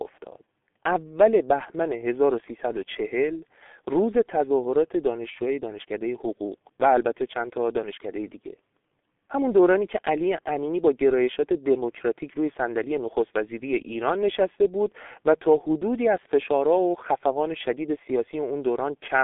افتاد اول بهمن 1340 روز تظاهرات دانشجوهای دانشکده حقوق و البته چند تا دانشکده دیگه همون دورانی که علی امینی با گرایشات دموکراتیک روی صندلی نخست وزیری ایران نشسته بود و تا حدودی از فشارها و خفقان شدید سیاسی اون دوران کم